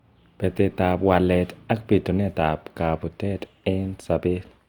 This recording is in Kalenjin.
Betet ab walet ak bitunet ab akabutet eng sabet.